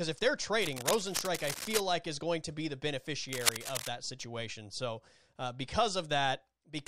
Because if they're trading, Rozenstruik, I feel like, is going to be the beneficiary of that situation. So, uh, because of that,